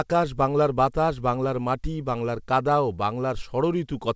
আকাশ, বাংলার বাতাস, বাংলার মাটি, বাংলার কাদা ও বাংলার ষড়ঋতু কথা